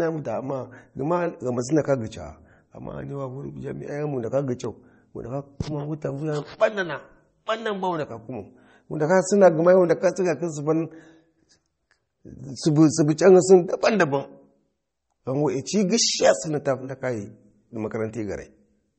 yani buta umma gha gma ghamasi ndaka ghicaya. Amma Ghani wa bu di jami’I ghamu ndaka ghican wu ndaka kuma wi ta wuyani badana badan ba wu ndaka kumau wu ndaka sinna kuma subu subu canhyisin daban daban ghan we’e cighishiya sinni ta ndaka di makaranti gaarai